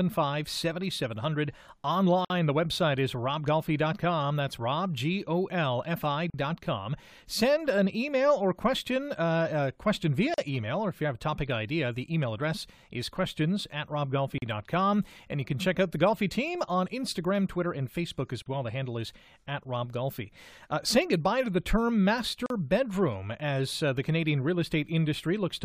575 7700. Online, the website is robgolfi.com. That's rob, G O L F I.com. Send an email or question, uh, uh, question via email, or if you have a topic idea, the email address is questions at robgolfi.com. And you can check out the Golfi team on Instagram, Twitter, and Facebook as well. The handle is at robgolfi. Uh, saying goodbye to the term master bedroom as uh, the Canadian real estate industry looks to